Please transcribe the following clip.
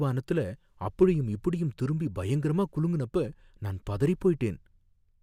வானத்துல அப்படியும் இப்படியும் திரும்பி பயங்கரமா குலுங்கனப்ப நான் பதறிப் போயிட்டேன்.